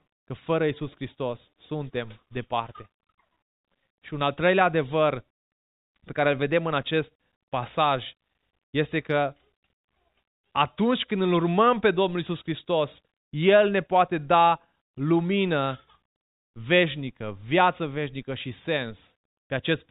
Că fără Isus Hristos suntem departe. Și un al treilea adevăr pe care îl vedem în acest pasaj este că atunci când îl urmăm pe Domnul Isus Hristos, El ne poate da lumină veșnică, viață veșnică și sens pe acest